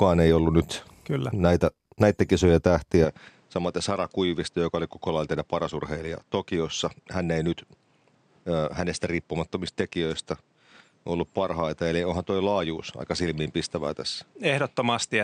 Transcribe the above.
kukaan ei ollut nyt Kyllä. näitä näiden kisojen tähtiä. Samaten Sara Kuivisto, joka oli koko lailla paras Tokiossa. Hän ei nyt hänestä riippumattomista tekijöistä ollut parhaita, eli onhan tuo laajuus aika silmiinpistävää tässä. Ehdottomasti,